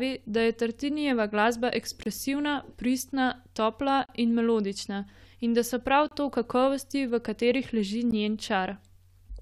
da je Tartinijeva glasba ekspresivna, pristna, topla in melodična, in da so prav to kakovosti, v katerih leži njen čar.